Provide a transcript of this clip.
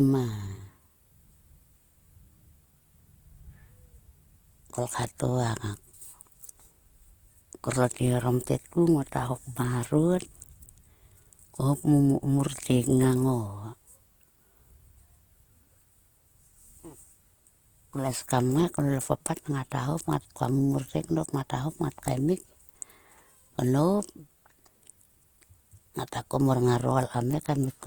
ma, kolkha to a a korlotge orom tetku. Ngota hop marot, ko hop mumurtek ngaang o klues kam ngai klol o papat. Ngata hop, koa mumurtek knop. Ngata ngat kaemik. Knop, ngata komor ngaro ool kam ngia kaimik